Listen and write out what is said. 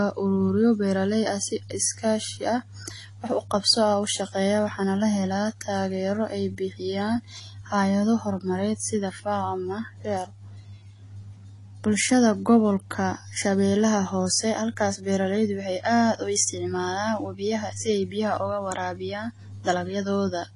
uroro beer lay aah si iskashi aah wax uqabso ushaqeyo waxana lahela tageero ay bixi yaan hayadho hormared sidha Farm aah. Bulshada qobolka shabelaha hoose halkaas beer layda waxay aad ugu isticmala wawiyaha si ay biyaha oga warabiyan